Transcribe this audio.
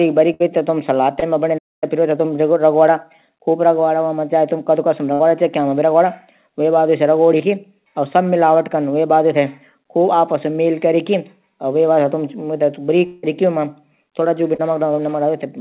निकाली ऊंथै जू भी बनाणे बने